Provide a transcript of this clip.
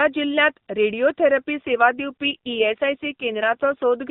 जिल्ल्यांत रेडियोथेरपी सेवा दिवपी ईएसआयसी केंद्रांचो सोद